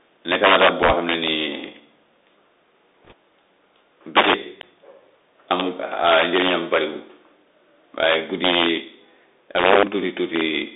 nekk na rab boo xam ne nii bëccëg amut njëriñam bariwut, waaye guddi ak lu mu tuuti tuuti